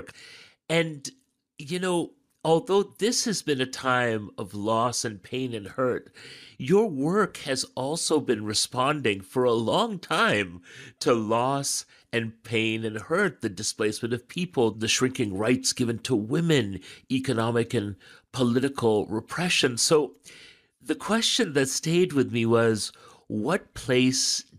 and, you know, although this has been a time of loss and pain and hurt, your work has also been responding for a long time to loss and pain and hurt, the displacement of people, the shrinking rights given to women, economic and political repression. So the question that stayed with me was what place